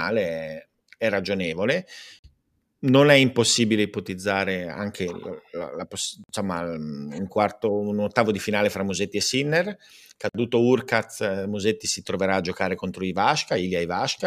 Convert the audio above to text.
è, è ragionevole. Non è impossibile ipotizzare anche la, la, insomma, un, quarto, un ottavo di finale fra Musetti e Sinner. Caduto Urkaz, eh, Musetti si troverà a giocare contro Ivasca, Ilia Ivasca,